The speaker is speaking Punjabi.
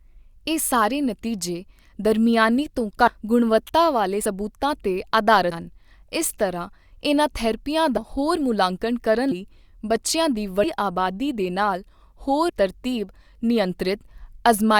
ਇਹ ਸਾਰੇ ਨਤੀਜੇ ਦਰਮਿਆਨੀ ਤੋਂ ਗੁਣਵੱਤਾ ਵਾਲੇ ਸਬੂਤਾਂ 'ਤੇ ਅਧਾਰਤ ਸਨ, ਇਸ ਤਰ੍ਹਾਂ ਇਨ੍ਹਾਂ ਥੈਰੇਪੀਆਂ ਹੋਰ ਮੁੱਲਾਂਕਣ ਕਰਨ ਲਈ ਬੱਚਿਆਂ ਦੀ ਵੱਡੀ ਆਬਾਦੀ ਦੇ ਨਾਲ ਹੋਰ ਬੇਤਰਤੀਬ, ਨਿਯੰਤ੍ਰਿਤ